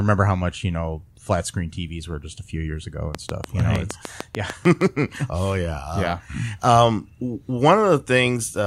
remember how much you know flat screen TVs were just a few years ago and stuff. You right. know, it's yeah. oh yeah, yeah. Um, one of the things